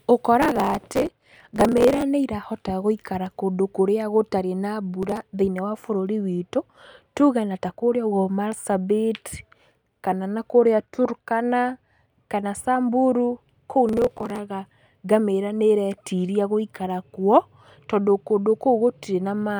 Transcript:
Ũkoraga atĩ ngamĩra nĩ irahota gũikara kũndũ kũrĩa gũtarĩ na mbura thĩiniĩ wa bũrũri witũ, tuge na takũrĩa ũguo Marsabit, kana na kũrĩa Turkana kana Samburu, kũu nĩ ũkoraga ngamĩra nĩ iretiria gũikara kũo, tondũ kũu gũtirĩ na